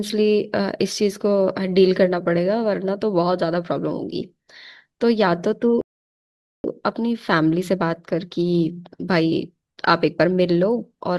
इस चीज को डील करना पड़ेगा वरना तो बहुत ज्यादा प्रॉब्लम होगी तो या तो तू अपनी फैमिली से बात कर कि भाई आप एक बार मिल लो और